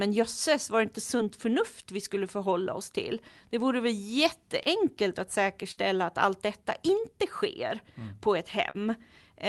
men jösses, var det inte sunt förnuft vi skulle förhålla oss till? Det vore väl jätteenkelt att säkerställa att allt detta inte sker mm. på ett hem.